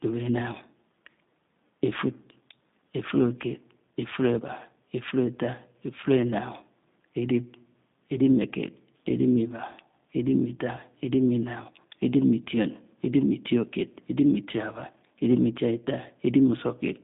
d́uo̱eńaṉ. èfu̱d. èfuekèd. èfudebà. efudènaṉ. èlip. ǵlipmèkèd. ǵlip mè iba̱. elip mé itu. élip mè inaṉ. élip mè itian. èlip mè it̀io̱kèd. èlip mè it́iaba̱. élip mè ìtiata̱. èlip mè usukièd.